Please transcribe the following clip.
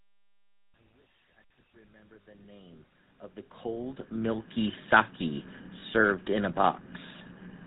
I wish I could remember the name of the cold milky saké served in a box.